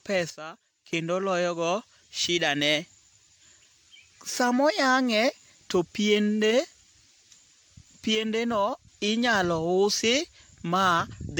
pesa kendo loyo go shida ne. Samoyang'e to piende piende no inyalo usi ma